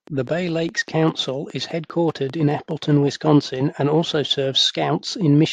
The Bay-Lakes Council is headquartered in Appleton, Wisconsin, and also serves Scouts in